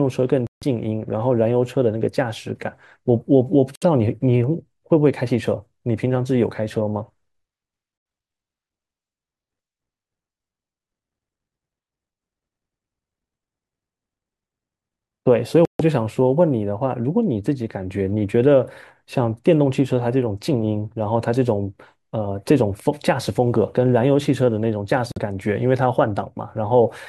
动车更静音，然后燃油车的那个驾驶感。我我我不知道你你会不会开汽车，你平常自己有开车吗？对，所以我就想说，问你的话，如果你自己感觉，你觉得像电动汽车它这种静音，然后它这种呃这种风驾驶风格，跟燃油汽车的那种驾驶感觉，因为它要换挡嘛，然后